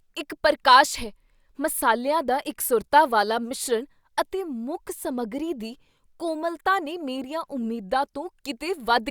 ਇੱਕ ਪਰਕਾਸ਼ ਹੈ, ਮਸਾਲਿਆਂ ਦਾ ਇਕਸੁਰਤਾ ਵਾਲਾ ਮਿਸ਼ਰਣ ਅਤੇ ਮੁੱਖ ਸਮੱਗਰੀ ਦੀ ਕੋਮਲਤਾ ਨੇ ਮੇਰੀਆਂ ਉਮੀਦਾਂ ਤੋਂ ਕੀਤੇ ਵੱਧ